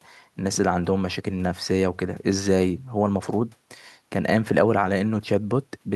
الناس اللي عندهم مشاكل نفسية وكده ازاي هو المفروض كان قام في الاول على انه تشات بوت